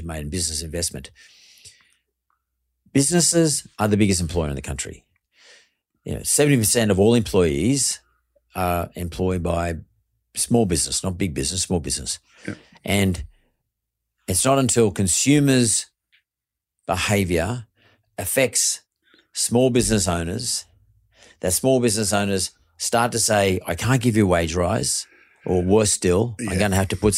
you made in business investment. Businesses are the biggest employer in the country. You know, 70% of all employees are employed by small business, not big business, small business. Yeah. And it's not until consumers' behavior affects small business owners that small business owners start to say, I can't give you wage rise, or worse still, yeah. I'm going to have to put